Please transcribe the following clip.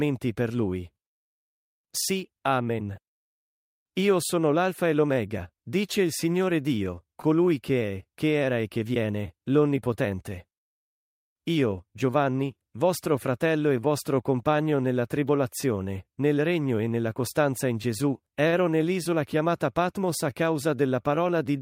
lamenti per lui. Sì, Amen. Io sono l'Alfa e l'Omega, dice il Signore Dio, colui che è, che era e che viene, l'Onnipotente. Io, Giovanni, vostro fratello e vostro compagno nella tribolazione, nel regno e nella costanza in Gesù, ero nell'isola chiamata Patmos a causa della parola di